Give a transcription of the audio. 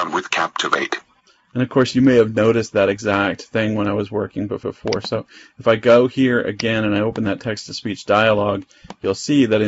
come with Captivate. And of course, you may have noticed that exact thing when I was working before. So if I go here again and I open that text-to-speech dialog, you'll see that in